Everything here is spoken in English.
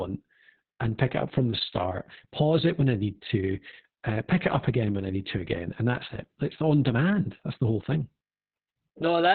want and pick it up from the start, pause it when I need to, uh, pick it up again when I need to again, and that's it. It's on demand. That's the whole thing. No, that